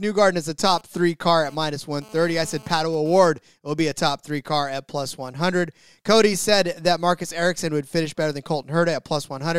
Newgarden as a top three car at minus 130. I said Pato O'Ward will be a top three car at plus 100. Cody said that Marcus Ericsson would finish better than Colton Herta at plus 100.